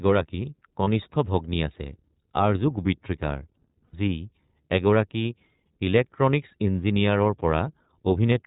এগৰাকী কনিষ্ঠ ভগ্নী আছে, আৰ্জু গোবিত্ৰিকাৰ, যি এগৰাকী ইলেক্ট্ৰনিকছ ইঞ্জিনিয়াৰৰ পৰা